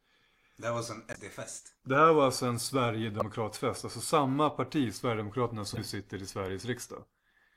Det här var alltså en SD-fest? Det här var alltså en Sverigedemokratfest. Alltså samma parti, Sverigedemokraterna, som nu sitter i Sveriges riksdag.